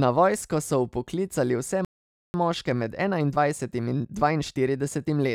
Na vojsko so vpoklicali vse moške med enaindvajsetim in dvainštiridesetim